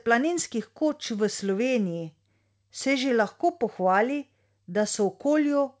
planinskih koč v Sloveniji se že lahko pohvali, da so okolju